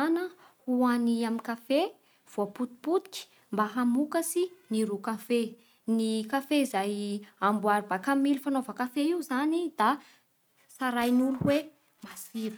ho any amin'ny kafe voapotipotiky mba hamokatsy ny ron-kafe. Ny kafe zay amboary baka amin'ny milo fanaovan-kafe io zany da tsarain'olo fa hoe matsiro